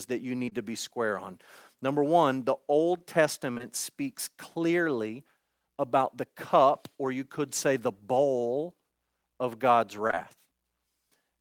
that you need to be square on. Number one, the Old Testament speaks clearly about the cup, or you could say the bowl, of God's wrath.